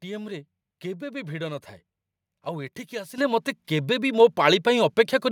ATM. ରେ କେବେ ବି ଭିଡ଼ ନଥାଏ, ଆଉ ଏଠିକି ଆସିଲେ ମତେ କେବେ ବି ମୋ' ପାଳି ପାଇଁ ଅପେକ୍ଷା